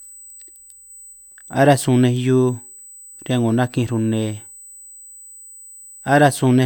aranj sun nej hiu riñan 'ngo nakinj rune, aranj sun nej